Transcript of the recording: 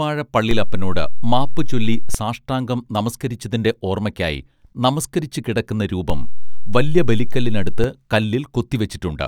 തിരുവാഴപ്പള്ളിലപ്പനോട് മാപ്പുചൊല്ലി സാഷ്ടാംഗം നമസ്കരിച്ചതിന്റെ ഓർമ്മക്കായി നമസ്കരിച്ചുകിടക്കുന്ന രൂപം വല്ല്യബലിക്കല്ലിനടുത്ത് കല്ലിൽ കൊത്തിവെച്ചിട്ടുണ്ട്